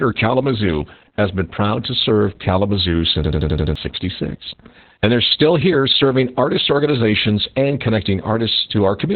Kalamazoo has been proud to serve Kalamazoo since 1966. And they're still here serving artists organizations and connecting artists to our